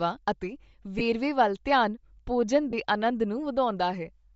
ਅਤੇ ਵੇਰਵੇ ਵੱਲ ਧਿਆਨ ਭੋਜਨ ਦੇ ਆਨੰਦ ਨੂੰ ਵਧਾਉਂਦਾ ਹੈ।